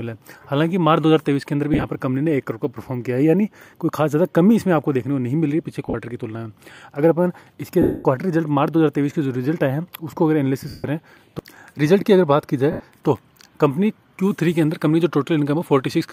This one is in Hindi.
मिला हालांकि मार्च दो के अंदर भी यहाँ पर कंपनी ने एक करोड़ का परफॉर्म किया है यानी कोई खास ज़्यादा कमी इसमें आपको देखने को नहीं मिल रही पिछले क्वार्टर की तुलना में अगर अपन इसके क्वार्टर रिजल्ट मार्च दो के जो रिजल्ट आए हैं उसको अगर एनालिसिस करें तो रिजल्ट की अगर बात की जाए तो कंपनी क्यू थ्री के अंदर कंपनी जो टोटल इनकम है फोर्टी सिक्स